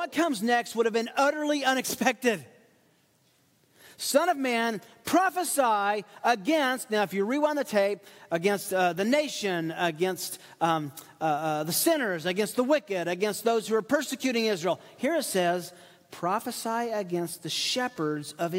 comes next would have been utterly unexpected. Son of man, prophesy against, now if you rewind the tape, against uh, the nation, against um, uh, uh, the sinners, against the wicked, against those who are persecuting Israel. Here it says, prophesy against the shepherds of